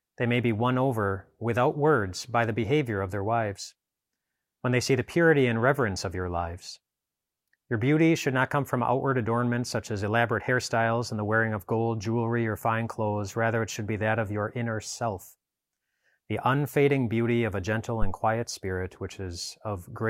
they may be won over without words by the behavior of their wives, when they see the purity and reverence of your lives your beauty should not come from outward adornments such as elaborate hairstyles and the wearing of gold, jewelry, or fine clothes. Rather, it should be that of your inner self, the unfading beauty of a gentle and quiet spirit, which is of